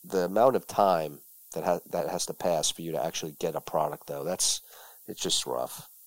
the amount of time that ha- that has to pass for you to actually get a product though. That's it's just rough.